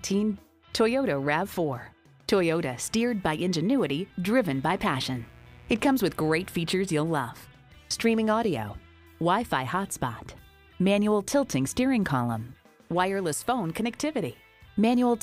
Toyota RAV4. Toyota steered by ingenuity, driven by passion. It comes with great features you'll love. Streaming audio, Wi-Fi hotspot, manual tilting steering column, wireless phone connectivity, manual